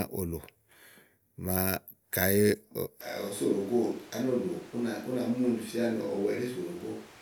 òlò úni kayi òó so ɖòo góò ánòlò, ú nàá mu fìá ni ɔwɛ ɛɖí sò ɖòo gó